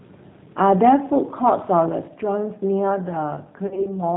are there food courts or restaurants near The Claymore